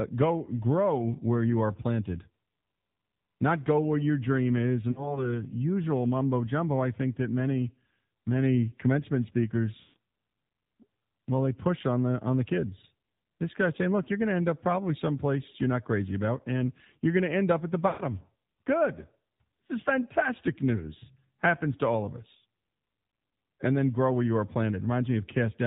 uh, go grow where you are planted. Not go where your dream is and the usual mumbo jumbo I think that many many commencement speakers well they push on the on the kids. This guy's saying, "Look, you're going to end up probably someplace you're not crazy about and you're going to end up at the bottom." Good. This is fantastic news. Happens to all of us. And then grow where you are planted. Reminds me of Cast